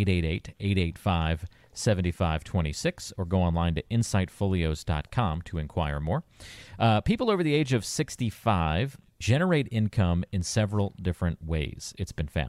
888 885 7526 or go online to insightfolios.com to inquire more. Uh, people over the age of 65 generate income in several different ways, it's been found.